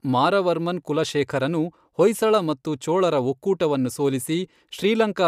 ಮಾರವರ್ಮನ್ ಕುಲಶೇಖರನು ಹೊಯ್ಸಳ ಮತ್ತು ಚೋಳರ ಒಕ್ಕೂಟವನ್ನು ಸೋಲಿಸಿ ಶ್ರೀಲಂಕಾ